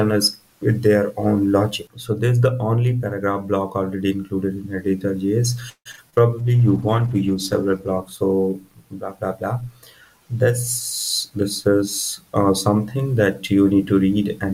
externals with their own logic so this is the only paragraph block already included in editor js probably you want to use several blocks so blah blah blah this this is uh, something that you need to read and